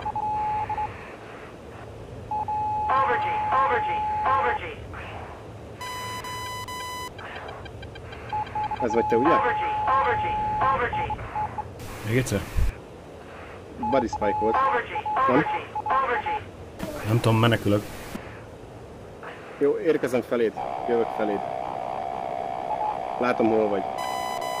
Ez vagy te, ugye? Még egyszer? Body Spike volt. Nem? Nem tudom, menekülök. Jó, érkezem feléd. Jövök feléd. Látom, hol vagy.